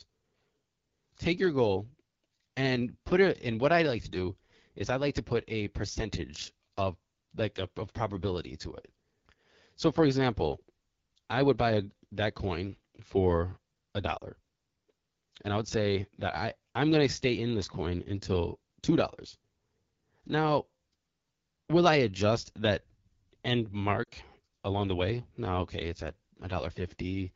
Take your goal and put it in what I like to do is I like to put a percentage of like a, of probability to it. So for example, I would buy a, that coin for a dollar and I would say that I, I'm going to stay in this coin until $2. Now, will I adjust that end mark along the way? No, okay, it's at $1.50